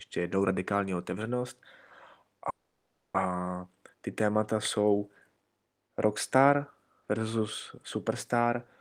ještě jednou Radikální otevřenost. A ty témata jsou rockstar versus superstar